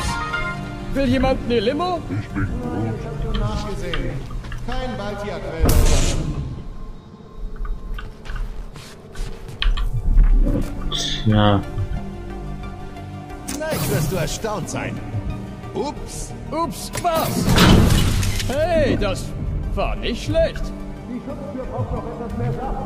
ups. Will jemand eine Limo? Ich bin gut. Ich Nachgesehen. Kein Baltia-Quell. Ja. Vielleicht wirst du erstaunt sein. Ups, ups, was? Hey, das war nicht schlecht. Die Schutztür braucht noch etwas mehr Saft.